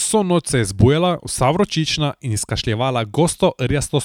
Vso noč se je zbujala, vsa vročična, in izkašljevala gosto rjasto